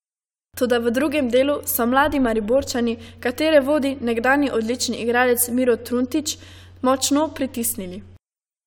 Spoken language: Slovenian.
Toda v drugem delu so mladi Mariborčani, katere vodi nekdanji odlični igralec Miro Truntič, močno pritisnili.